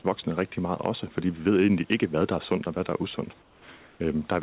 voksne rigtig meget også, fordi vi ved egentlig ikke, hvad der er sundt og hvad der er usundt. Øhm, der er i